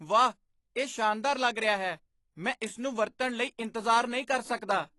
ਵਾਹ, ਇਹ ਸ਼ਾਨਦਾਰ ਲੱਗ ਰਿਹਾ ਹੈ! ਮੈਂ ਇਸ ਨੂੰ ਵਰਤਣ ਲਈ ਇੰਤਜ਼ਾਰ ਨਹੀਂ ਕਰ ਸਕਦਾ।